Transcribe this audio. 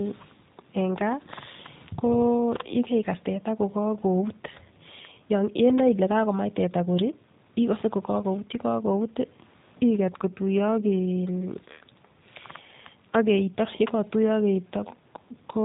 en gaa koo yekekas teta ko kokout yenoe kole kakomach teta korii ikose yekokout. Yekokout iket kotuyo ak eito, yekotuyi ak eito koo